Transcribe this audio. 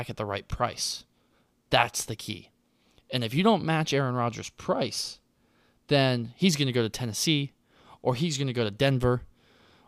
at the right price. That's the key. And if you don't match Aaron Rodgers' price, then he's going to go to Tennessee or he's going to go to Denver